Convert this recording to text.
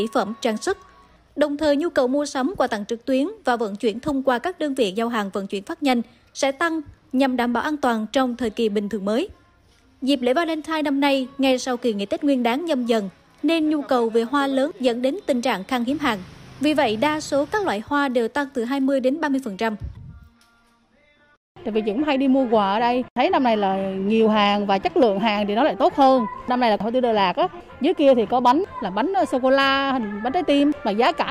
phẩm, trang sức. Đồng thời nhu cầu mua sắm quà tặng trực tuyến và vận chuyển thông qua các đơn vị giao hàng vận chuyển phát nhanh sẽ tăng nhằm đảm bảo an toàn trong thời kỳ bình thường mới. Dịp lễ Valentine năm nay, ngay sau kỳ nghỉ Tết Nguyên đán nhâm dần, nên nhu cầu về hoa lớn dẫn đến tình trạng khan hiếm hàng. Vì vậy, đa số các loại hoa đều tăng từ 20 đến 30%. Tại vì cũng hay đi mua quà ở đây, thấy năm nay là nhiều hàng và chất lượng hàng thì nó lại tốt hơn. Năm nay là hủ tư Đà Lạt á, dưới kia thì có bánh là bánh ờ, sô cô la, bánh trái tim, mà giá cả